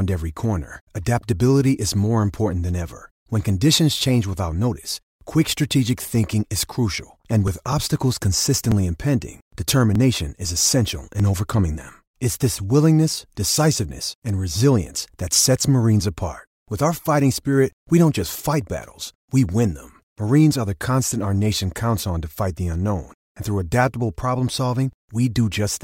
every corner, adaptability is more important than ever. When conditions change without notice, quick strategic thinking is crucial, and with obstacles consistently impending, determination is essential in overcoming them. It's this willingness, decisiveness, and resilience that sets Marines apart. With our fighting spirit, we don't just fight battles, we win them. Marines are the constant our nation counts on to fight the unknown. And through adaptable problem solving, we do just